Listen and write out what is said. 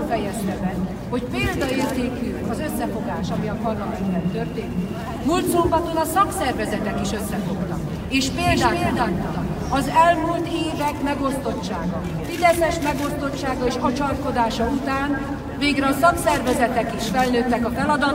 fejezte be, hogy példaértékű az összefogás, ami a parlamentben történt. Múlt szombaton a szakszervezetek is összefogtak, és példát mutattak. Az elmúlt évek megosztottsága, Fideszes megosztottsága és acsarkodása után Végre a szakszervezetek is felnőttek a feladathoz,